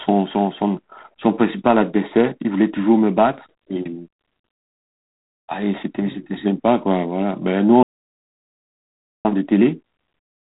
son, son, son, son principal adversaire. Il voulait toujours me battre. Et, ah, et c'était, c'était sympa, quoi. Voilà. Ben, nous, on de télé.